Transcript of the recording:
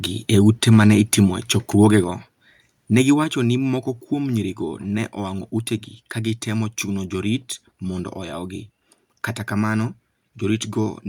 e ute ma ne itimoe chokruogego, ne giwacho ni moko kuom nyirigo ne owang'o utegi ka gitemo chuno jorit mondo oyawgi, kata kamano, joritgo